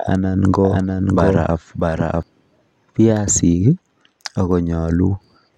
anan ko barafu, byasiik iih konyolu